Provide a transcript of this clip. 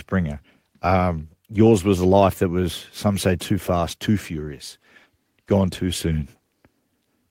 Springer. Um, yours was a life that was, some say, too fast, too furious, gone too soon.